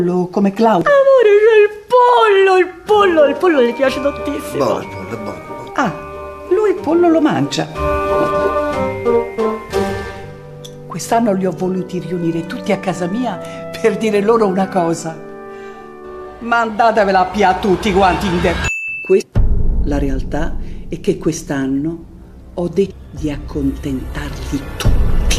come Claudio? Amore, c'è il pollo, il pollo, il pollo gli piace tantissimo. Buono il pollo, buono. Ah, lui il pollo lo mangia quest'anno li ho voluti riunire tutti a casa mia per dire loro una cosa. Mandatevela a pia tutti quanti in de... Questo La realtà è che quest'anno ho deciso di accontentarli tutti.